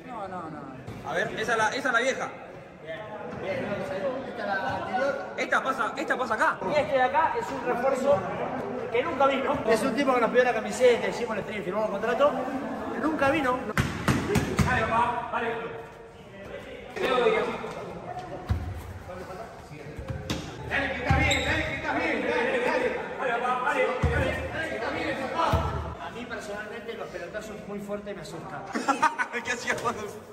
No, no, no. A ver, esa es la, esa la vieja. Bien, bien, esta es la anterior. Esta pasa, esta pasa acá. Y este de acá es un refuerzo que nunca vino. Es un tipo que nos pidió la camiseta, hicimos el stream, firmamos el contrato. Nunca vino. Dale, papá, dale. Dale que estás bien, dale que estás bien, personalmente los pelotazos muy fuertes me asustan. ¿Qué hacía